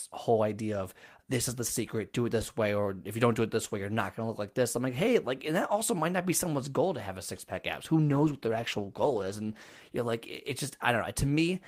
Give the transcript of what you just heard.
whole idea of this is the secret. Do it this way, or if you don't do it this way, you're not gonna look like this. I'm like, hey, like, and that also might not be someone's goal to have a six pack abs. Who knows what their actual goal is? And you're like, it's just I don't know. To me,